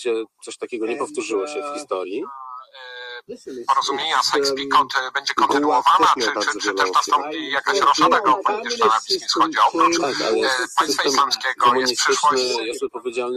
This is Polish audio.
coś takiego nie powtórzyło się w historii. E, porozumienia Sykes-Picot e, będzie kontynuowana, czy, czy, czy też nastąpi jakaś roszada geopolityczna na Bliskim Wschodzie? Oprócz państwa islamskiego jest przyszłość... jest odpowiedzialny